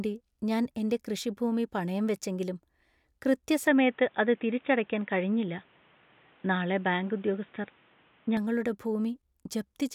ഞാൻ എന്‍റെ കൃഷിഭൂമി പണയം വെച്ചെങ്കിലും കൃത്യസമയത്ത് അത് തിരിച്ചടയ്ക്കാൻ കഴിഞ്ഞില്ല. നാളെ ബാങ്ക് ഉദ്യോഗസ്ഥർ ഞങ്ങളുടെ ഭൂമി ജപ്തി